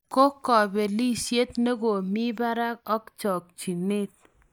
Ko kobelisyet nekomi barak ak chokchinet